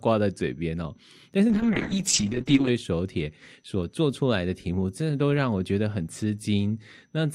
挂在嘴边哦？但是他每一期的《地位手帖》所做出来的题目，真的都让我觉得很吃惊。那这